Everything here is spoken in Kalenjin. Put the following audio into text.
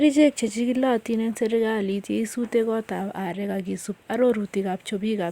kerichek chechigilotiin en serkalit yeisuute kotab areek ak isub arorutikab chopikak